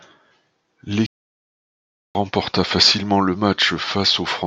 L'équipe remporta facilement le match face aux